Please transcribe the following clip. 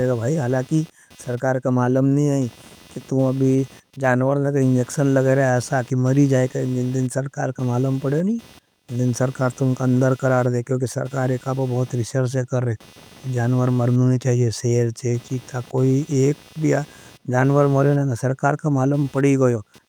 मालूम पड़े नी उस दिन अंदर कर दिए। अगर सरकार कु मालूम पद गयो